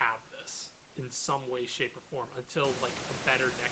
have this in some way, shape, or form until like a better